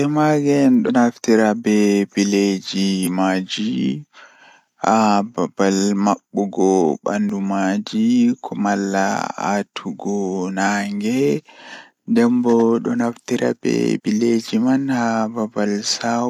water, sabu detergent, e vinegar walla baking soda. Njidi sabu walla vinegar nder ndiyam e fittaade sabu walla baking soda